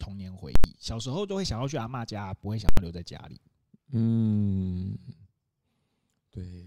童年回忆。小时候就会想要去阿妈家，不会想要留在家里。嗯，对。